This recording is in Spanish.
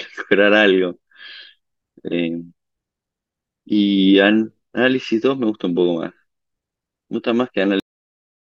lograr algo. Eh, y an- análisis 2 me gusta un poco más. Me gusta más que análisis